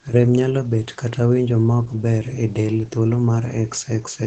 Rem nyalo bet kata winjo ma ok ber e del thuolo mar xxxxx.